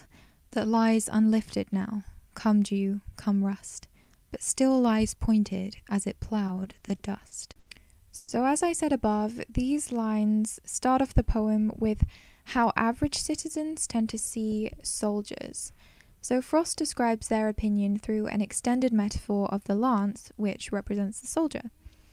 that lies unlifted now, come dew, come rust, but still lies pointed as it ploughed the dust. So, as I said above, these lines start off the poem with how average citizens tend to see soldiers so Frost describes their opinion through an extended metaphor of the lance, which represents the soldier.